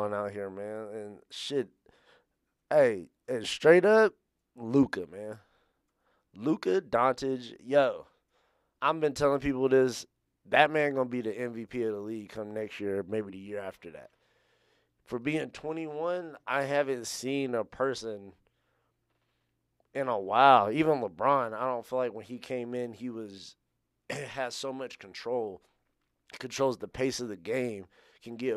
out here, man? And shit, hey, and straight up, Luca, man, Luca Doncic, yo, I've been telling people this. That man gonna be the MVP of the league come next year, maybe the year after that. For being 21, I haven't seen a person in a while. Even LeBron, I don't feel like when he came in, he was has so much control, controls the pace of the game can get